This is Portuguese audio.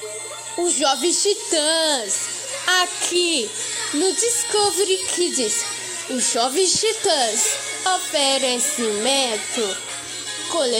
Os Jovens Titãs, aqui no Discovery Kids. Os Jovens Titãs, oferecimento,